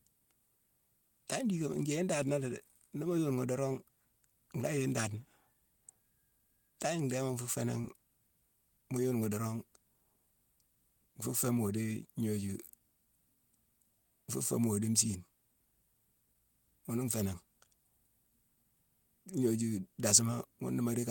Tangne diigama njéye ndaana la dé. Ni mu yuune ghi dorong, nlhaa yéye ndaadena. tangne ndhéma nfuu fénangh, mu yuune ghi dorong, nfu fé mu dii gnoju nfu fé mu dii nsiine. Ghune nfé nangh, gnoju dasma, ghune ni mu dii ka